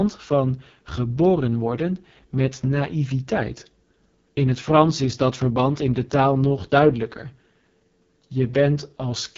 van geboren worden met naïviteit. In het Frans is dat verband in de taal nog duidelijker. Je bent als